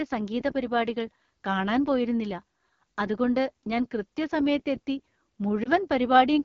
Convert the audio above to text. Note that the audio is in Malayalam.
സംഗീതപരിപാടികൾ കാണാൻ പോയിരുന്നില്ല , അതുകൊണ്ട് ഞാൻ കൃത്യസമയത്ത് എത്തി മുഴുവൻ പരിപാടിയും